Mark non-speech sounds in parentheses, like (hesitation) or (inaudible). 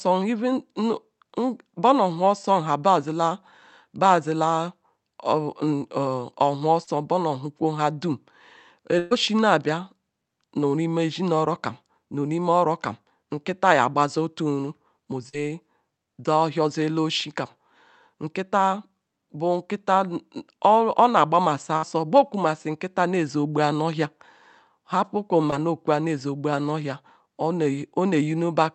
osoh obanah ohu oso haba zila ba zila hmm ohuo oso bama hukwa iheoum ele-oshi nah bia nu ǌ-emeh ezi-noro kam nu niimeh orokam nkita za ghaje otu ihu me ozeh doh ohivze ele-oshi kam nkita bu nkita (hesitation) ona gbamasi asor gbamasi a sor beh kuma rhe nkita ne ezeh egbu anoh ohia oneh yini bah